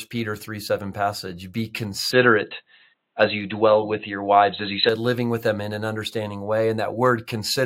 Peter 3 7 passage. Be considerate as you dwell with your wives, as you said, living with them in an understanding way. And that word consider